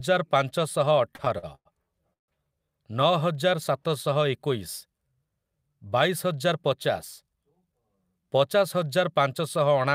ପାଞ୍ଚଶହ ଅଠର, ନଅହଜାର ସାତଶହ ଏକୋଇଶ, ବାଇଶହଜାର ପଚାଶ, ପଚାଶ ହଜାର ପାଞ୍ଚଶହ